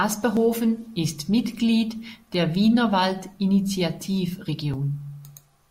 Asperhofen ist Mitglied der Wienerwald Initiativ Region.